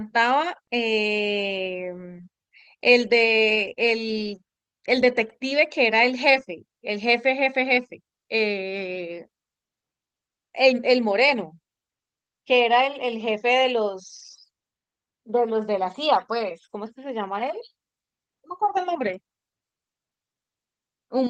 encantaba eh, el de el, el detective que era el jefe, el jefe, jefe, jefe, eh, el, el moreno, que era el, el jefe de los de los de la CIA, pues, ¿cómo es que se llama él? No me acuerdo el nombre. Un